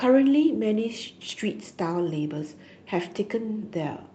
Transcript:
currently many street style labels have taken their